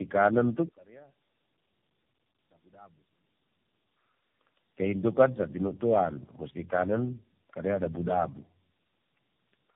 kanen tu karia dabu dabu teintu kan sa tinutuan musti kanen kadea dabu dabu